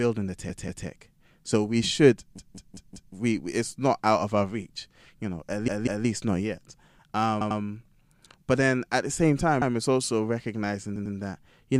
building the tech, so we should we it's not out of our reach, you know, at least not yet. Um, but then at the same time, it's also recognizing that you